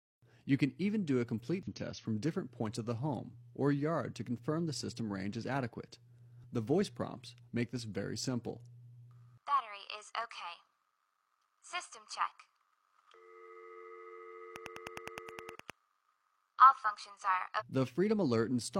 You can even do a complete test from different points of the home or yard to confirm the system range is adequate. The voice prompts make this very simple. Battery is okay. System check. All functions are The Freedom Alert installs